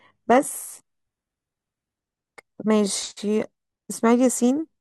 بس ماشي اسماعيل ياسين